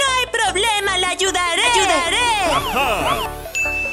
problema! ¡La ayudaré! ¡Ajá!